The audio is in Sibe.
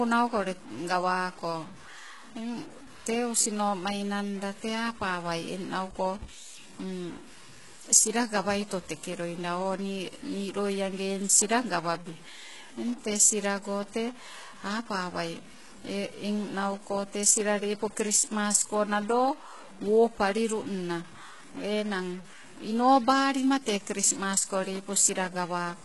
kaa ule gawakoo eng, tee osino mainanda tee apawai engnau koo, sila, gawaito tekee loida, o woloi agee eng sila gawabi. Eng tee silago tee, appawai eng nauko tee sila lepo krismasko nadoo, woopalilunna, ennang inobalima. Tee krismasko lepo sila gawaako,